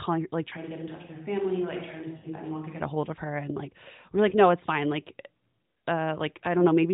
calling, like trying to get in touch with her family, like trying to see if anyone could get a hold of her. And like, we're like, no, it's fine. Like, uh, like I don't know, maybe